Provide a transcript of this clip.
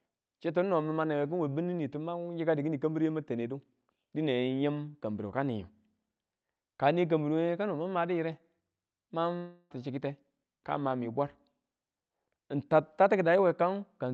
chitu nong newenga kim we bunnitu mang yikadu ki̱ni kambiru yama ta̱nedu dinb n yim kambiru ka niyu ka ne kambiru wenge kanodu mam madu yire mangma ti̱chiki̱te ka mami bwar n tat taki̱dayu we kangu ka